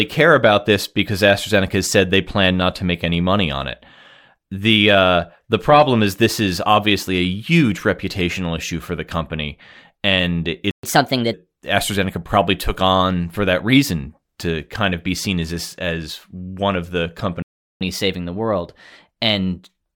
care about this because AstraZeneca has said they plan not to make any money on it. The uh, the problem is this is obviously a huge reputational issue for the company, and it's something that AstraZeneca probably took on for that reason to kind of be seen as this, as one of the companies saving the world. And